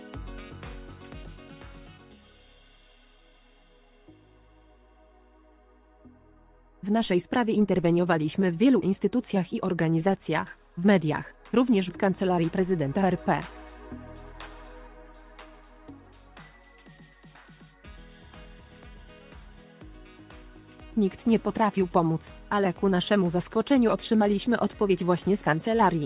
W naszej sprawie interweniowaliśmy w wielu instytucjach i organizacjach, w mediach, również w Kancelarii Prezydenta RP. Nikt nie potrafił pomóc, ale ku naszemu zaskoczeniu otrzymaliśmy odpowiedź właśnie z kancelarii.